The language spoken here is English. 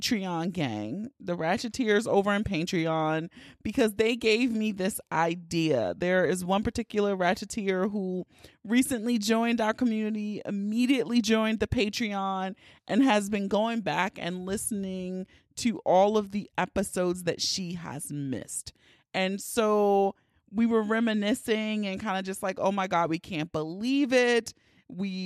Patreon gang, the Ratcheteers over in Patreon, because they gave me this idea. There is one particular Ratcheteer who recently joined our community, immediately joined the Patreon, and has been going back and listening to all of the episodes that she has missed. And so we were reminiscing and kind of just like, oh my God, we can't believe it. We